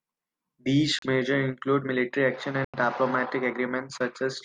These measures include military action and diplomatic agreements such as